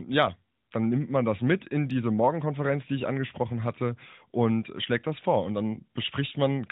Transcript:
ja, dann nimmt man das mit in diese Morgenkonferenz, die ich angesprochen hatte, und schlägt das vor. Und dann bespricht man